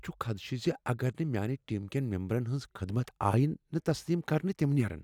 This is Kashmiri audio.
چھ خدشِہ زِ اگر نہٕ میانِہ ٹیم کین ممبرن ہٕنز خدمت آیِہ نہ تسلیم کرنہٕ تِم نیرن ۔